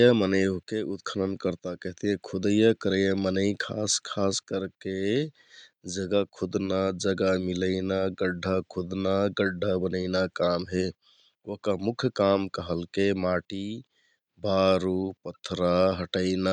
मनैं ओहके उत्खनन् कर्ता कहतियाँ । खुदैया करैया मनैं खास करके जगा खुदना, गड्ढा खुदना, गड्ढा बनैना काम हे ओहका मुख काम कहलके माटि, बारु, पथरा हटैना,